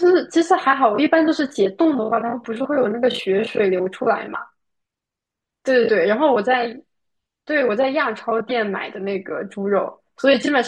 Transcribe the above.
其实还好，一般都是解冻的话，它不是会有那个血水流出来嘛。对对对，然后我在，对，我在亚超店买的那个猪肉，所以基本